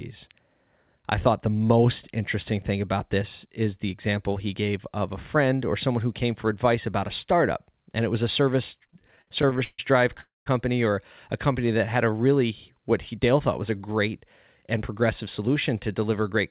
fees? I thought the most interesting thing about this is the example he gave of a friend or someone who came for advice about a startup. And it was a service service drive company or a company that had a really what he Dale thought was a great and progressive solution to deliver great